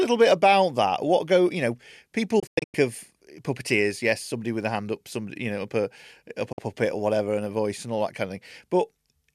little bit about that. What go? You know, people think of puppeteers, yes, somebody with a hand up, somebody you know up a up puppet or whatever, and a voice and all that kind of thing, but